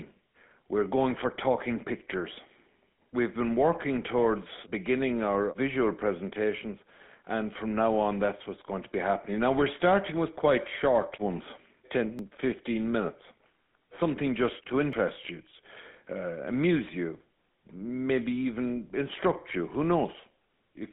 We're going for talking pictures. We've been working towards beginning our visual presentations, and from now on, that's what's going to be happening. Now, we're starting with quite short ones 10, 15 minutes something just to interest you, uh, amuse you, maybe even instruct you. Who knows if